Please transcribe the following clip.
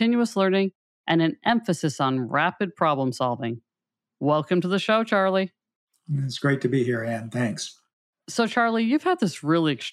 continuous learning, and an emphasis on rapid problem solving. Welcome to the show, Charlie. It's great to be here, Ann. Thanks. So, Charlie, you've had this really